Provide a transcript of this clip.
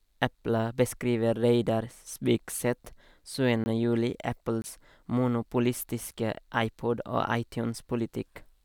eple» beskriver Reidar Spigseth 7. juli Apples monopolistiske iPod- og iTunes-politikk.